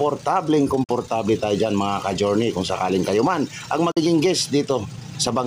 Komportableng komportable tayo dyan mga ka-journey kung sakaling kayo man ang magiging guest dito sa